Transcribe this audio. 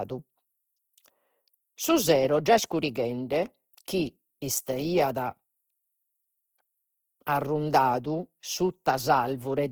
Su sero già iscurighende chi istaiat arrundadu sutta s'alvure